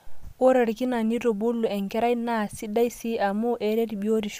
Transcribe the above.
ore orkina nitubulu enkerai naa sidai sii amu eret biotishu